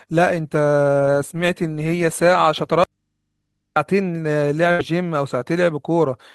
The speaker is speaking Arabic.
لا انت سمعت ان هي ساعة شطرنج ساعتين لعب جيم او ساعتين لعب كورة